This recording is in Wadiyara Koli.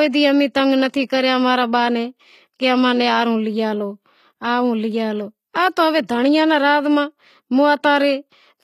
بھی امیں تنگ نتھی کریا ماں رے با نیں کہ اماں ہاروں اے لی ہالو،